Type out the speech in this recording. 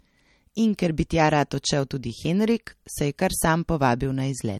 In ker bi tja rad odšel tudi Henrik, se je kar sam povabil na izlet.